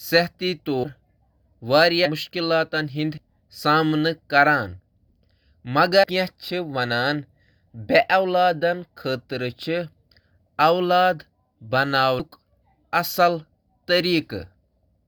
پیٹھ پابندی لگاونہٕ یُن۔